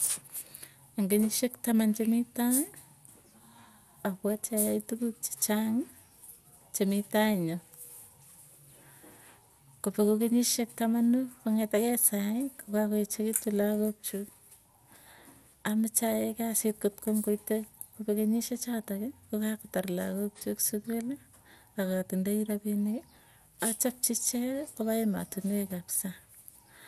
Eng kenyisiektaman chemii tai, apwati ayae tukuk chechang chemii tai nyoo. Kopeku kenyishek tamanu kong'etee sai kokakoechekitu lagookchuk ameche ayai kasit kotko ngoite kopek kenyishe chotoki, kokakotar lakook chuk sukuli. Akatindoi rapiniki achapchi icheki kopa emotinwek ap sang,